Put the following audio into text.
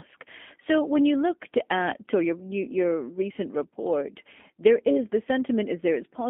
ask. So when you looked at or your, your recent report, there is the sentiment is there is